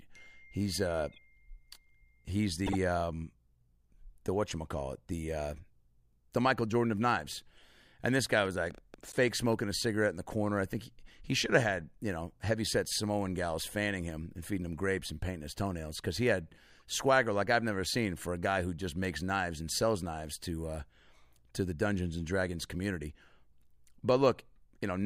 He's uh, he's the um, the what you call it, the uh, the Michael Jordan of Knives. And this guy was like, fake smoking a cigarette in the corner. I think he, he should have had, you know, heavy set Samoan gals fanning him and feeding him grapes and painting his toenails because he had swagger like I've never seen for a guy who just makes knives and sells knives to uh, to the Dungeons and Dragons community. But look, you know,